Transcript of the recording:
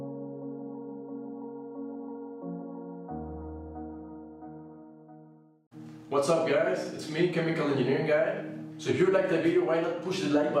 What's up guys, it's me, Chemical Engineering Guy. So if you like the video, why not push the like